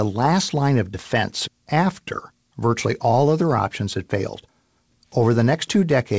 last line of defense after virtually all other options had failed. Over the next two decades